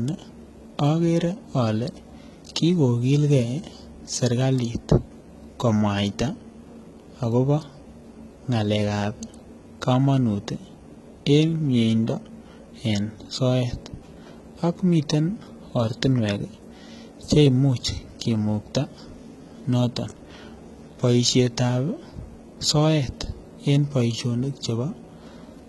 agere ale kikolgei serkalit komwaita agobo ngalekab komonut en soet ako miten ortinwek Che Imuch kimukta noton boisiet ab en boisionik ab